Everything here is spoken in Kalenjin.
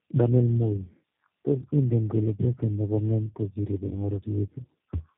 Daniel Moi:Tos ingen kole presdent nebo ngeny ko kiribe ngororiet?